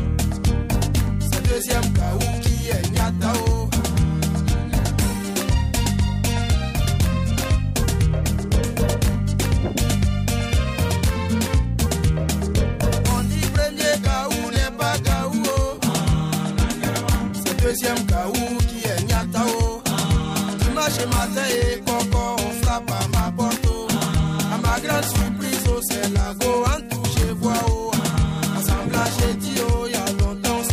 oh. C'est deuxième Gaou